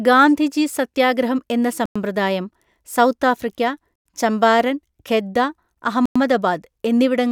ഗാന്ധിജി സത്യാഗ്രഹം എന്ന സമ്പ്രദായം South Africa Champaran Kheda Ahmedabad എന്നിവിടങ്ങളിൽ